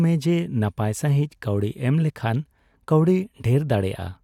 ᱢᱮ ᱡᱮ, ᱱᱟᱯᱟᱭ ᱥᱟᱦᱤᱡ ᱠᱟᱣᱰᱤ ᱮᱢ ᱞᱮᱠᱷᱟᱱ ᱠᱟᱣᱰᱤ ᱰᱷᱮᱨ ᱫᱟᱲᱮᱭᱟᱜᱼᱟ ᱾